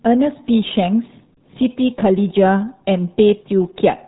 Ernest P Shanks Siti Khalijah and Tay Teow Kiat